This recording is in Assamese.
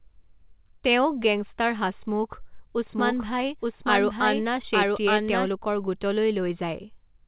তেওঁক গেংষ্টাৰ হাছমুখ, উছমান ভাই, আৰু আন্না শ্বেট্টীয়ে তেওঁলোকৰ গোটলৈ লৈ যায়।